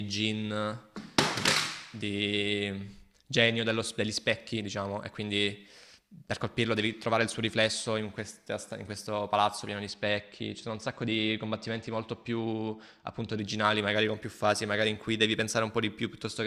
gin, di genio dello- degli specchi, diciamo, e quindi per colpirlo devi trovare il suo riflesso in, questa sta- in questo palazzo pieno di specchi. Ci sono un sacco di combattimenti molto più appunto originali, magari con più fasi, magari in cui devi pensare un po' di più piuttosto